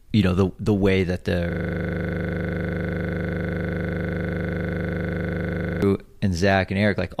you know the the way that the Drew and Zach and Eric like